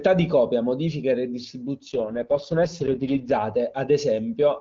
di copia, modifica e ridistribuzione possono essere utilizzate, ad esempio,